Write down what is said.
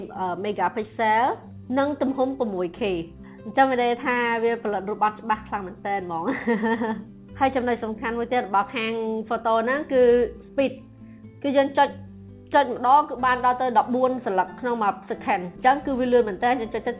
21 megapixel និងទំហំ 6K អញ្ចឹងមានន័យថាវាផលិតរូបបានច្បាស់ខ្លាំងមែនតើហ្មងហើយចំណុចសំខាន់មួយទៀតរបស់ខាង photo ហ្នឹងគឺ speed គឺយើងចុចចុចម្ដងគឺបានដល់ទៅ14សន្លឹកក្នុងមួយ second អញ្ចឹងគឺវាលឿនមែនតើយើងចុចទៅ